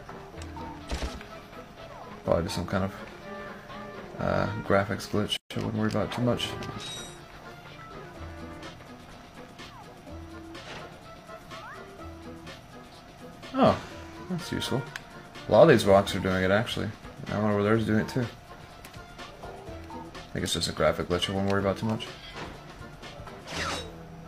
Probably just some kind of uh, graphics glitch. I wouldn't worry about too much. That's useful. A lot of these rocks are doing it, actually. I wonder where theirs doing it, too. I think it's just a graphic glitch I won't worry about too much.